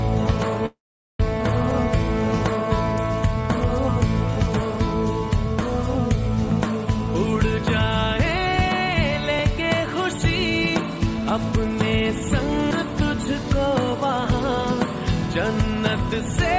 जन्नत से